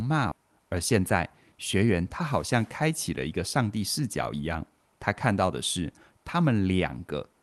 骂而现在学员他好像开启了一个上帝视角一样，他看到的是他们两个